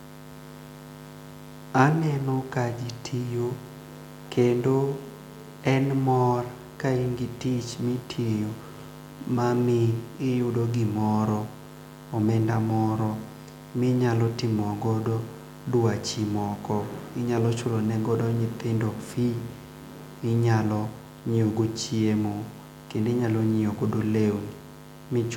Aneno ka ji tiyo kendo en mor ka in gi tich mitiyo ma miyi iyudo gimoro omenda moro minyalo timo godo dwachi moko inyalo chulo ne godo nyithondo fee inyalo nyieo go chiemo, kendoinyalo nyieo godo lewni mi